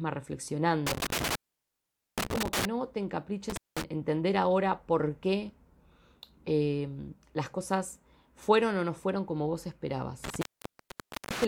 reflexionando. no te encapriches entender ahora por qué eh, las cosas fueron o no fueron como vos esperabas. el